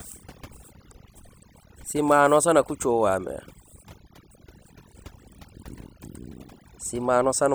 simano san nak ucohohal mé, Simano saan